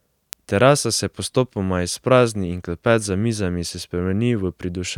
Terasa se postopoma izprazni in klepet za mizami se spremeni v pridušeno